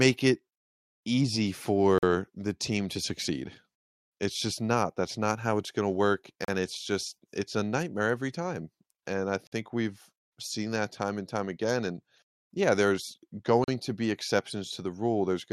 make it easy for the team to succeed. It's just not. That's not how it's going to work. And it's just, it's a nightmare every time. And I think we've seen that time and time again. And yeah, there's going to be exceptions to the rule. There's going